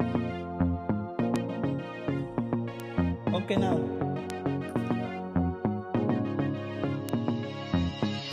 Okay now.